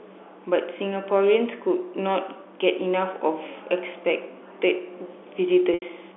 but Singaporeans could not get enough of unexpected visitors